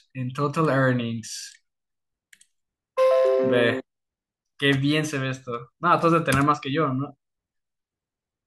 en total earnings. Ve, qué bien se ve esto. No, tú has de tener más que yo, ¿no?